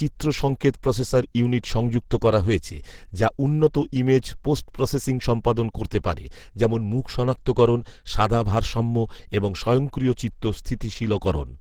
চিত্র সংকেত processor unit সংযুক্ত করা হয়েছে, যা উন্নত ইমেজ পোস্ট প্রসেসিং সম্পাদন করতে পারে, যেমন মুখ সনাক্তকরণ, সাদা ভারসাম্য এবং স্বয়ংক্রিয় চিত্র স্থিতিশীলকরণ